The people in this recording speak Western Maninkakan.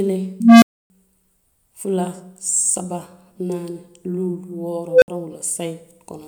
Kiliŋ, fula, saba, naani, luulu, woro, worowula, seeyi,